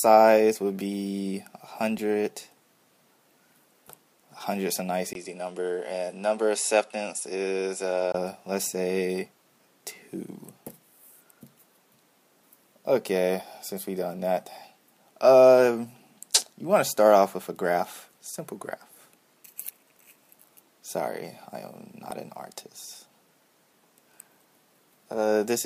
size would be 100. 100 is a nice, easy number. And number acceptance is, uh, let's say, 2. Okay, since we done that. Um, you want to start off with a graph, simple graph. Sorry, I am not an artist. Uh, this